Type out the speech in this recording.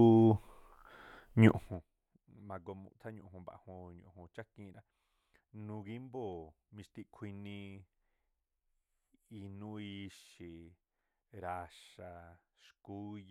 ñu̱ꞌju̱n. Ñu̱ꞌju̱n magoo mu̱thá ñu̱ꞌju̱n mba̱ju̱u o̱ ñu̱ꞌju̱n chákiinꞌ, nugímbóo̱ mixtiꞌkhu inii inúú ixi̱, raxa̱, xkúyá,